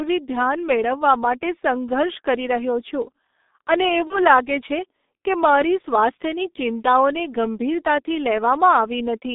ધ્યાન મેળવવા માટે સંઘર્ષ કરી રહ્યો છું, અને એવું લાગે છે કે મારી સ્વાસ્થ્યની ચિંતાઓને ગંભીરતાથી લેવામાં આવી નથી.